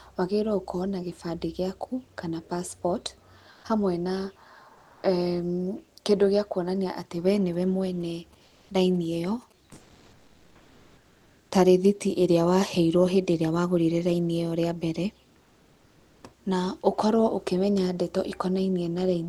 wagĩrĩirwo gũkorwo na gĩbandĩ gĩaku, kana passport hamwe na eeh kĩndũ gĩakuonania atĩ wee nĩwe mwene raini ĩyo, ta rithiti ĩrĩa waheirwo hĩndĩ ĩrĩa wagũrire raini ĩyo rĩa mbere na ũkorwo ũkĩmenya ndeto ikonainie na raini